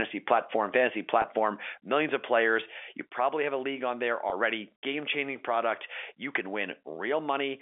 platform, fantasy platform, millions of players. You probably have a league on there already. Game changing product. You can win real money